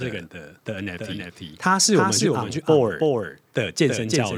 这个人的的 NFT，他是我们去 onboard 的健身